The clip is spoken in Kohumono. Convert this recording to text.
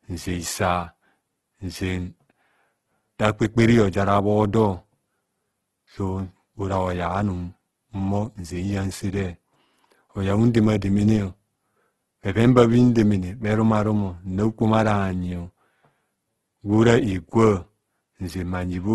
nze isa zen rekpekperio jen rabhodo sora hoyar anum nh or nze hiyanasire oya hundemademene bheven ba bhindemene bhe rumarumo nna ukpom ara bhanyi gwora egwa nzen bhanyi